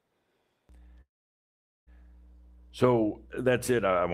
So that's it. I won't go into a lot of detail.